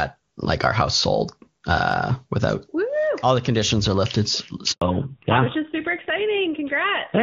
like our house sold uh, without Woo. all the conditions are lifted. So yeah, which is super exciting. Congrats!